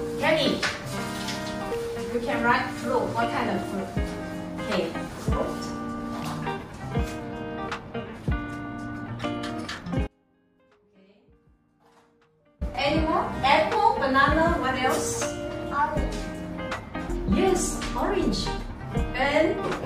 Kenny, you can write fruit. What kind of fruit? Okay, fruit. Any more? Apple, banana, what else? Orange. Yes, orange. And